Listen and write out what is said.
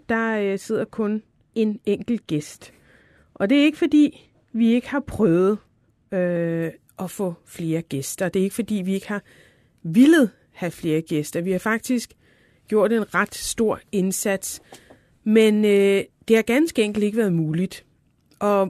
der øh, sidder kun en enkelt gæst. Og det er ikke fordi, vi ikke har prøvet øh, at få flere gæster. Det er ikke fordi, vi ikke har ville have flere gæster. Vi har faktisk gjort en ret stor indsats, men øh, det har ganske enkelt ikke været muligt. Og